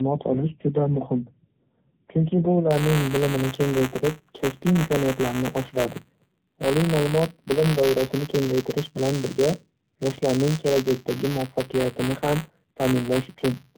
ma'lumot olish juda muhim, chunki bu ularning bilimini kengaytirib, kasbiy imkoniyatlarini oshiradi. Oliy ma'lumot bilim doirasini kengaytirish bilan birga, yoshlarning kelajakdagi muvaffaqiyatini ham ta'minlash uchun